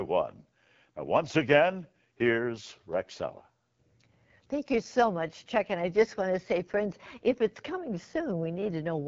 Now, once again, here's Rexella. Thank you so much, Chuck. And I just want to say, friends, if it's coming soon, we need to know